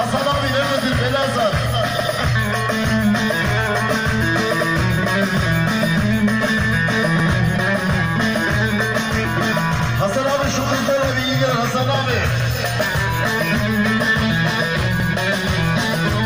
Ramazan